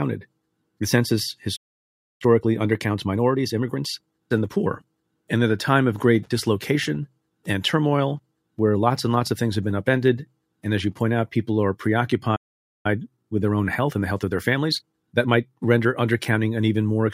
The census historically undercounts minorities, immigrants, and the poor. And at a time of great dislocation and turmoil, where lots and lots of things have been upended and as you point out, people are preoccupied with their own health and the health of their families. That might render undercounting an even more